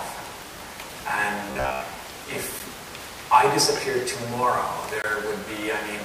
often. And uh, if I disappeared tomorrow, there would be, I mean,